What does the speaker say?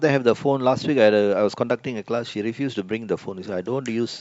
them have the phone last week at the I was conducting the class they refuse to bring the phone so I don't want to use